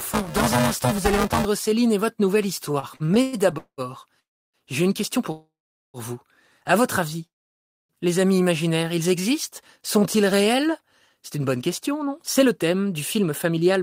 enfants. Dans un instant, vous allez entendre Céline et votre nouvelle histoire. Mais d'abord, j'ai une question pour vous. À votre avis, les amis imaginaires, ils existent Sont-ils réels C'est une bonne question, non C'est le thème du film familial